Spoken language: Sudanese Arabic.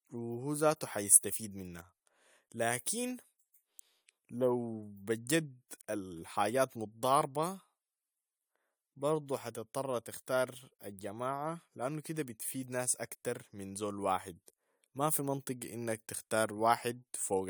و هو ذاتو حيستفيد منها، لكن لو بجد الحاجات متضاربة برضو حتطر تختار الجماعة، لأنو كده بتفيد ناس اكتر من زول واحد، مافي منطق انك تختار واحد فوق